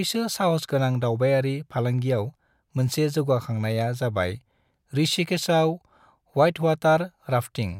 बावैसो साहस गोनां दावबायारि फालांगियाव मोनसे जौगाखांनाया जाबाय ऋषिकेशआव व्हाइटवाटर राफ्टिंग।